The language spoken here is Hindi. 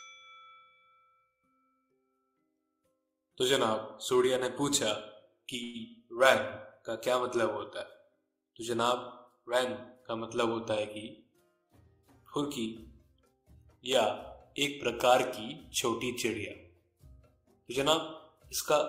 तो जनाब सूर्या ने पूछा कि रैन का क्या मतलब होता है तो जनाब रैन का मतलब होता है कि फुरकी या एक प्रकार की छोटी चिड़िया तो जनाब इसका